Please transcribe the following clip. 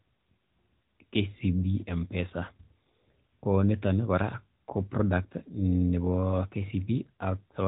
, KCB M-Pesa ko niton kora ko product nebo KCB ak